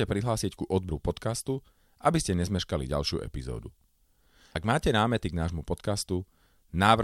prihlásiť ku odberu podcastu, aby ste nezmeškali ďalšiu epizódu. Ak máte námety k nášmu podcastu, návrhy